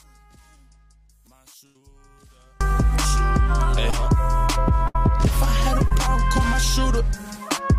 my shooter. Hey. If I had a problem, call my shooter.